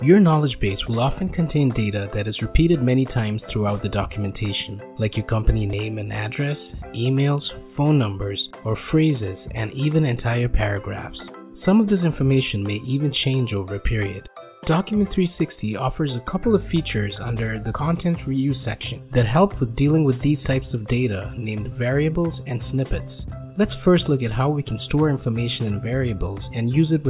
Your knowledge base will often contain data that is repeated many times throughout the documentation, like your company name and address, emails, phone numbers, or phrases, and even entire paragraphs. Some of this information may even change over a period. Document 360 offers a couple of features under the Content Reuse section that help with dealing with these types of data named variables and snippets. Let's first look at how we can store information in variables and use it